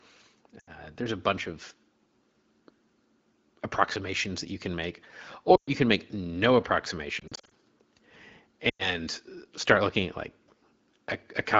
Uh, there's a bunch of approximations that you can make, or you can make no approximations and start looking at like a, catchy